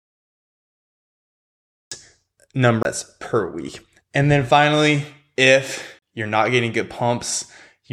deload number sets per week. And then finally, if you're not getting good pumps,